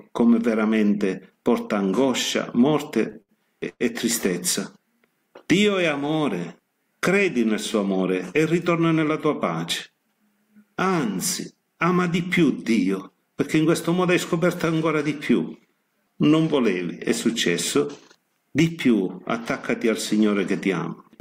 come veramente porta angoscia, morte e tristezza. Dio è amore, credi nel suo amore e ritorna nella tua pace. Anzi, ama di più Dio, perché in questo modo hai scoperto ancora di più. Non volevi, è successo. Di più, attaccati al Signore che ti ama